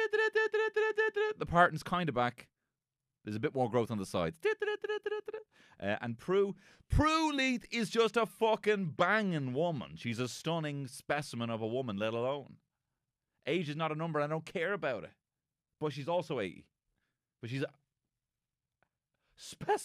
The Parton's kind of back. There's a bit more growth on the sides. Uh, and Prue, Prue Leith is just a fucking banging woman. She's a stunning specimen of a woman, let alone. Age is not a number. I don't care about it. But she's also 80. But she's a specimen.